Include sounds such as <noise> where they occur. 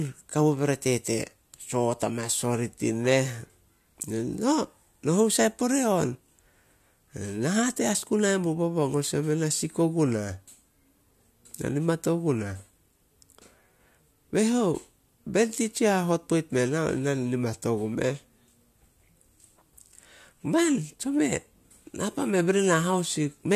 kawo bere tete soot amanas orih tin neh, <hesitation> "No- no hou sai pore on?" "Na hate as gunae mu bobon olsem ena sik ogunah. Na nimat ogunah." "Be hou?" "Bein titsia hahot poit me na- na nimat ogumeh." "Man! Tsome. Na pan meh beri nah haosik."